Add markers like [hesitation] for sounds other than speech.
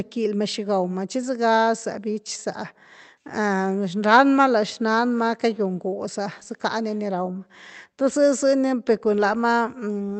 quil ma xi gaw ma tchi zega za bich za, [hesitation] xnan ma, la xnan. ma cayun gús ah sackani ni rawa, te zë-zëni per com lama